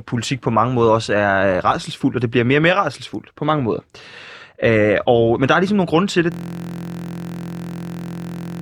at politik på mange måder også er øh, redselsfuldt, og det bliver mere og mere redselsfuldt på mange måder. Øh, og, men der er ligesom nogle grunde til det. efteråret,